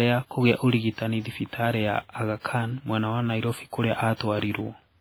kũgia ũrigitani thibitari ya Aga Khan mwena wa Nairobi kũria atwarirwo.